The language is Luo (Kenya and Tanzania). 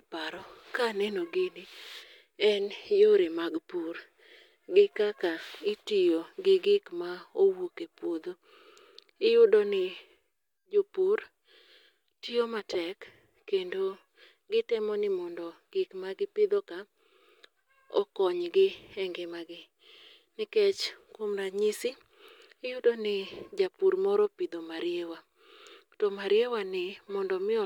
paro kaneno gini en yore mag pur, gi kaka itiyo gi gik ma owuok e puodho. Iyudoni jopur tiyo matek kendo gitemo ni mondo gik ma gipidhoka okonygi e ngimagi. Nikech kuom ranyisi iyudoni japur moro opidho mariewa, to mariewani mondo omi